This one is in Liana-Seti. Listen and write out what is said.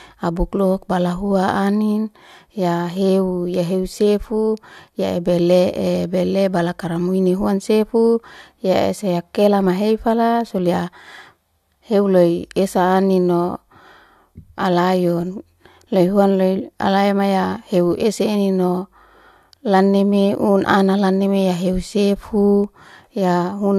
abuk lohuk bala hua anin ya hewu ya hewu sefu ya ebele'e, ebele bala karamui ni huan sefu ya se ya kela mahe fala solea hou loy ese anino alayon loy huan loy alayo maya heu ese enino lani meun ana lanime ya hefu sefu ya huna